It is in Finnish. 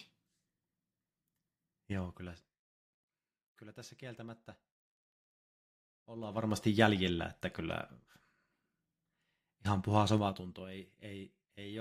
Joo, kyllä kyllä tässä kieltämättä ollaan varmasti jäljillä, että kyllä ihan puhaa samaa ei, ei, ei